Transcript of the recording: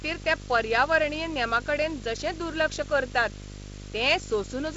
ते पर्यावरणीय नेमांकडेन जशें दुर्लक्ष करतात तें सोंसूं नजो